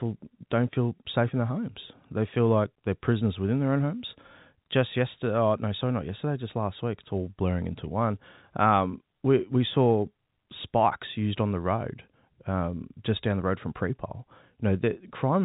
don't feel safe in their homes. They feel like they're prisoners within their own homes. Just yesterday, oh, no, sorry, not yesterday, just last week. It's all blurring into one. Um, we we saw spikes used on the road, um, just down the road from pre-poll. You know, the crime